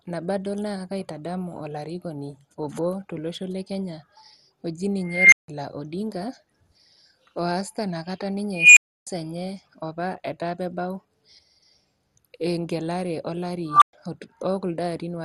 tenadol naa aitedemu olarikoni obo tolosho le Kenya oji Raila Odinga, oasita inakata opa ninye enye opa etaa peebau eng'elare olari, oo kuldo arin